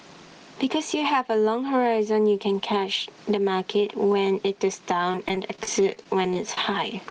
because you have A long horizon you can catch the market when IT is down and exit when it's high